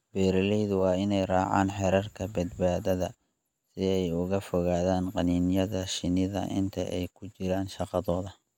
Beeralayda waa inay raacaan xeerarka badbaadada si ay uga fogaadaan qaniinyada shinnida inta ay ku jiraan shaqadooda.